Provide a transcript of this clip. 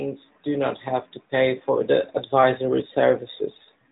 do not have to pay for the advisory services.